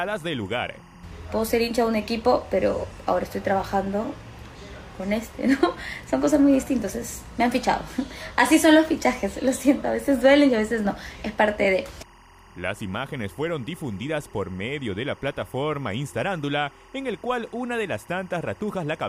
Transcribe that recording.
gradas del lugar. Puedo ser hincha de un equipo, pero ahora estoy trabajando con este, ¿no? Son cosas muy distintas, me han fichado. Así son los fichajes, lo siento, a veces duelen y a veces no, es parte de... Las imágenes fueron difundidas por medio de la plataforma Instarándula, en el cual una de las tantas ratujas la